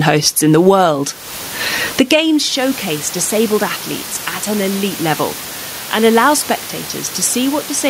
hosts in the world. The Games showcase disabled athletes at an elite level and allow spectators to see what disabled